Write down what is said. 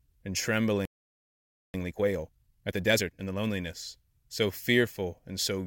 and tremblingly quail at the desert and the loneliness, so fearful and so